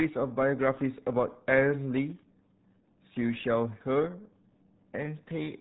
of biographies about Aaron Lee Siew Shaw Her and Tay